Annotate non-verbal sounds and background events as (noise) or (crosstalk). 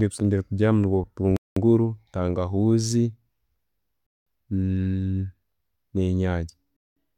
ebikizire kugyamu niibyo obutunguru, tangawuzi (hesitation) ne'enyanya.